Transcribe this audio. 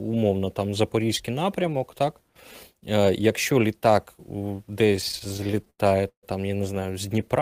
умовно там запорізький напрямок, так е, якщо літак десь злітає, там я не знаю, з Дніпра,